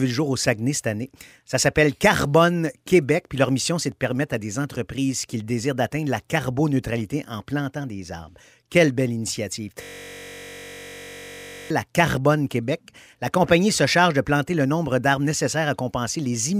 vu le jour au Saguenay cette année. Ça s'appelle Carbone Québec. Puis leur mission, c'est de permettre à des entreprises qu'ils désirent d'atteindre la carboneutralité en plantant des arbres. Quelle belle initiative. appel à Carbone Québec, la compagnie se charge de planter le nombre d'arbres nécessaires à compenser les